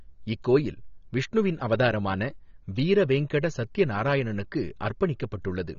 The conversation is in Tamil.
இக்கோயில் விஷ்ணுவின் அவதாரமான வீரவேங்கட சத்தியநாராயணனுக்கு அா்பணிக்கப்பட்டுள்ளது.